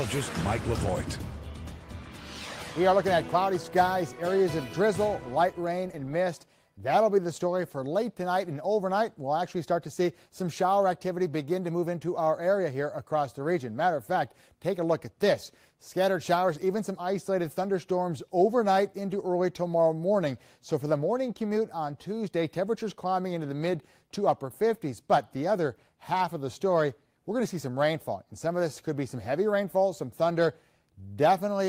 Mike LaPoint. We are looking at cloudy skies, areas of drizzle, light rain, and mist. That'll be the story for late tonight and overnight. We'll actually start to see some shower activity begin to move into our area here across the region. Matter of fact, take a look at this. Scattered showers, even some isolated thunderstorms overnight into early tomorrow morning. So for the morning commute on Tuesday, temperatures climbing into the mid to upper 50s. But the other half of the story, we're going to see some rainfall. And some of this could be some heavy rainfall, some thunder, definitely